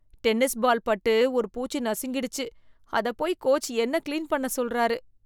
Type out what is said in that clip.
Tennis ball பட்டு ஒரு பூச்சி நசுங்கிடுச்சு, அதப் போய் கோச் என்னக் கிளீன் பண்ண சொல்றாரு.